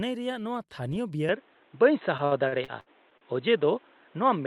ᱨᱮᱭᱟᱜ ᱱᱚᱶᱟ ᱛᱷᱟᱹᱱᱤᱭᱚ ᱵᱤᱭᱟᱨ ᱵᱟᱹᱧ ᱥᱟᱦᱟᱣ ᱫᱟᱲᱮᱭᱟᱜᱼᱟ ᱚᱡᱮᱫᱚ ᱱᱚᱶᱟ ᱢᱮᱞᱟᱱ